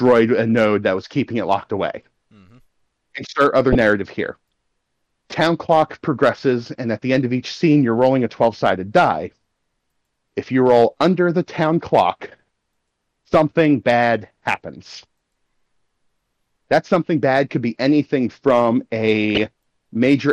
destroyed a node that was keeping it locked away. Mm-hmm. Insert other narrative here. Town clock progresses, and at the end of each scene, you're rolling a 12 sided die. If you roll under the town clock, something bad happens. That something bad could be anything from a major